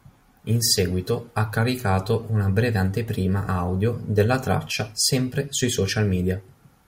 In seguito ha caricato una breve anteprima audio della traccia sempre sui social media.